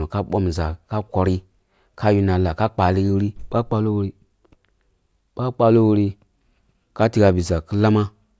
ka kor nʒah ka kori ka kpali wuri, ba kpaloh wuri ba kpaloh wuri ka tigha bida ki lama